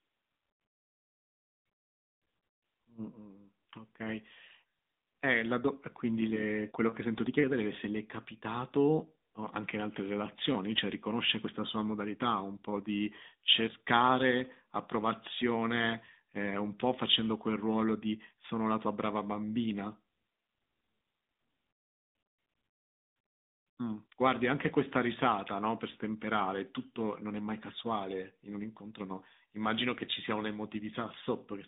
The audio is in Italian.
mm, mm. Ok, Eh, la do- quindi le- quello che sento di chiedere è se le è capitato oh, anche in altre relazioni, cioè riconosce questa sua modalità un po' di cercare approvazione, eh, un po' facendo quel ruolo di sono la tua brava bambina. Mh. Guardi anche questa risata, no, per stemperare, tutto non è mai casuale in un incontro, no, immagino che ci sia un'emotività sotto che